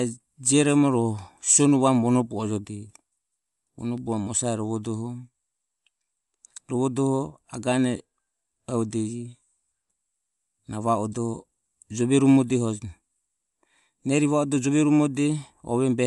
jioromo gavodeje sisonuvamu vono bu oromo osare rovodeje. Rovodoho nahi agane uevodeje na va odoho jove rumodehojo neri va odoho jove rumodoho ovemu behe